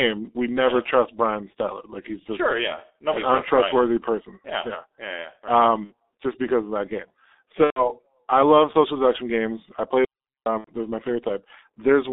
game, we never yeah. trust Brian Stellet. Like he's just sure, yeah. Nobody an untrustworthy Brian. person. Yeah. Yeah. Yeah. Right. Um, just because of that game. So I love social deduction games. I play. um they're my favorite type. There's